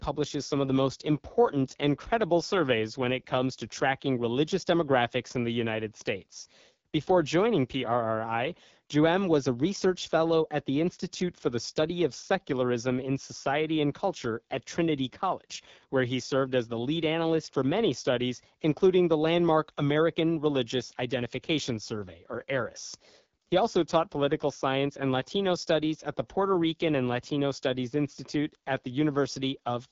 publishes some of the most important and credible surveys when it comes to tracking religious demographics in the United States. Before joining PRRI, Juhem was a research fellow at the Institute for the Study of Secularism in Society and Culture at Trinity College, where he served as the lead analyst for many studies, including the landmark American Religious Identification Survey, or ARIS. He also taught political science and Latino studies at the Puerto Rican and Latino Studies Institute at the University of